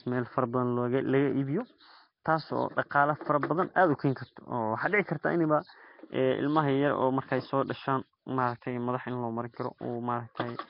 oo mela badan laga ibiyo tas oo daqala badan keni karto ilmaha marki ee so dashan canihi